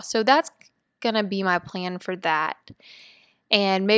So that's going to be my plan for that. And maybe